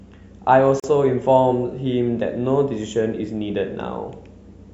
I also inform him that no decision is needed now